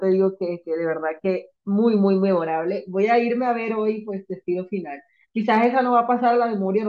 te digo que, que de verdad que muy, muy memorable. Voy a irme a ver hoy, pues, Destino Final. Quizás esa no va a pasar a la memoria,